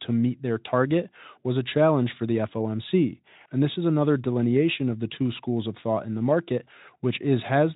to meet their target was a challenge for the FOMC. And this is another delineation of the two schools of thought in the market, which is has